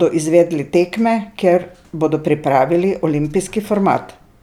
izvedli tekme, kjer bodo pripravili olimpijski format?